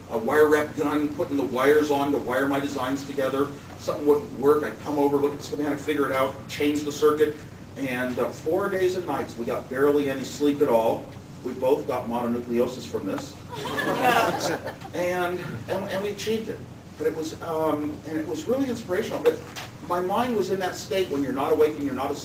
a wire wrap gun, putting the wires on to wire my designs together. Something wouldn't work. I'd come over, look at the schematic, figure it out, change the circuit. And uh, four days and nights, we got barely any sleep at all. We both got mononucleosis from this. and, and, and we achieved it. But it was, um, and it was really inspirational. But my mind was in that state when you're not awake and you're not